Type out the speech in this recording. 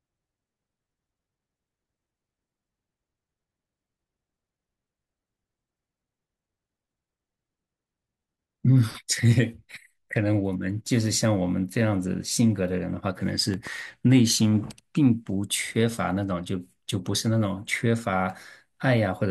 嗯，对，可能我们就是像我们这样子性格的人的话，可能是内心并不缺乏那种，就就不是那种缺乏爱呀、或者